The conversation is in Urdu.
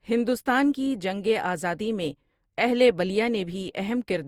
ہندوستان کی جنگ آزادی میں اہل بلیا نے بھی اہم